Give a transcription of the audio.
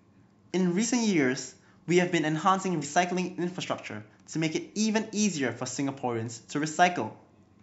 in recent years we have been enhancing recycling infrastructure to make it even easier for Singaporeans to recycle